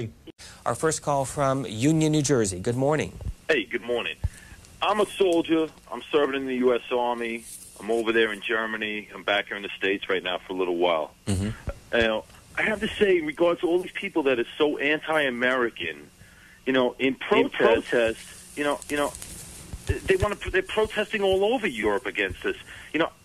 Our first call from Union, New Jersey. Good morning. Hey, good morning. I'm a soldier. I'm serving in the U.S. Army. I'm over there in Germany. I'm back here in the States right now for a little while. Mm-hmm. I have to say, in regards to all these people that are so anti-American, you know, in protest, you know, they want to. They're protesting all over Europe against this. You know,